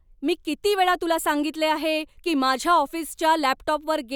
मी किती वेळा तुला सांगितले आहे की माझ्या ऑफिसच्या लॅपटॉपवर